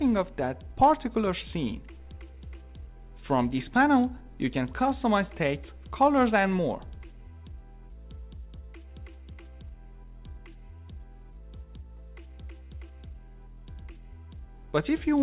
of that particular scene. From this panel, you can customize text, colors and more. But if you